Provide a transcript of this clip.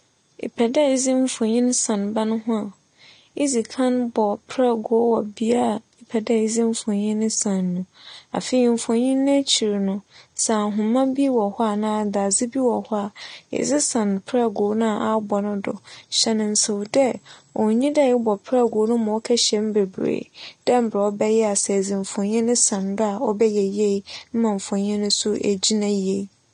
Epɛ dɛ edze mfonyin san ban ho a, idzi kan bͻ prɛgow wͻ bea a epɛ dɛ edze mfonyin no san no. afei mfonyin no n'ekyir no, sɛ ahoma bi wͻ hͻ a anaa dadze bi wͻ hͻ a, ede san prͻgoow no a abͻ no do. Hyɛ no nsew dɛ onnyi dɛ ebͻ prɛgow no ma ͻkɛhyɛ mu bebiree dɛ mbrɛ ͻbɛyɛ a sɛ edze mfonyin no san do a ͻbɛyɛ yie ma mfonyin no so egyina yie.